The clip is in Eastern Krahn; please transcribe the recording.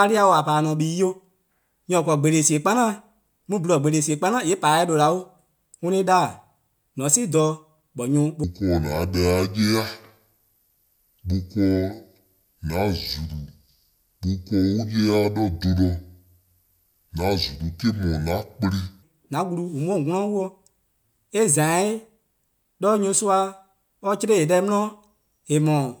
'wla+-ih 'o, :a :pa-dih :a-a'a: buh+ buh+ 'o, nyor :or :korn 'bhorke si 'o 'zorn, 'di :dle-dih: :bhorke si 'o 'zorn :yee' or :pa-dih-eh :due'-deh: 'o, on 'bor-a 'o 'da-', :mor :on 'si 'o dha-dih, 'nyi nyor+ 'ble :an deh-' 'ye-eh:,. nyi on 'ble, :an-a' :zulu, 'nyi 'on 'ble on 'ye-a 'do 'bluhbor, :an :zulu eh-: 'dhu :an-a' 'kplen, :an 'wlu :an mu-a 'de :on 'worn 'wluh-', eh :za-eh- 'weh 'de nyorsor-a :chlee-deh 'di, eh :mor,